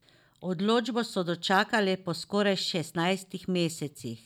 Odločbo so dočakali po skoraj šestnajstih mesecih.